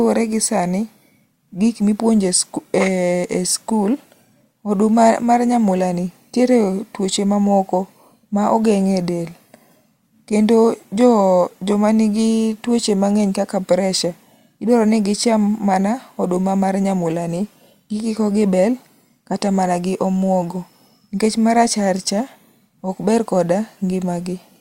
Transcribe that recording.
kaluwore gi sani gik mipuonjo e sikul oduma mar nyamulani nmitiere tuoche mamoko maogeng'edel kendo jomanigi tuoche mang'eny kaka peresha idwa ni gicham mana oduma mar nyamulani gikiko gi bel kata manaq gi omuogo nikech maracharcha ok ber kod ngimagi